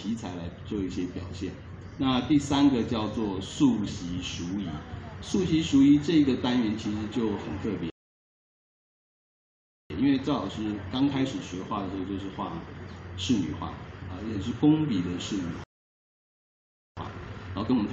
题材来做一些表现。那第三个叫做素习熟仪，素习熟仪这个单元其实就很特别，因为赵老师刚开始学画的时候就是画仕女画啊，也是工笔的仕女画，然后跟我们台